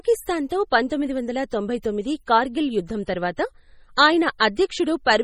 పాకిస్తాన్తో పంతొమ్మిది వందల తొంభై తొమ్మిది కార్గిల్ యుద్ధం తరువాత, ఆయన అధ్యక్షుడు